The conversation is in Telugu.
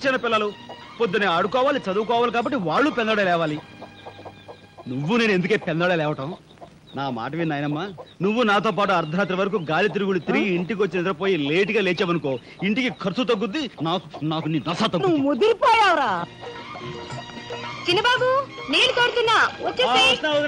చిన్నపిల్లలు పొద్దునే ఆడుకోవాలి చదువుకోవాలి కాబట్టి వాళ్ళు పెందడ లేవాలి నువ్వు నేను ఎందుకే పెందోడా లేవటం నా మాట విన్నాయనమ్మా నువ్వు నాతో పాటు అర్ధరాత్రి వరకు గాలి తిరుగుడు తిరిగి ఇంటికి వచ్చి నిద్రపోయి లేటుగా లేచావనుకో ఇంటికి ఖర్చు తగ్గుద్ది నాకు నాకు నీ నస తగ్గుద్ది ముదిరిపోయావురా చిన్నబాబు నేను తోడుతున్నా